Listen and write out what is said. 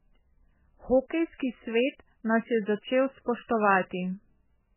Hokejski svet nas je začel spoštovati.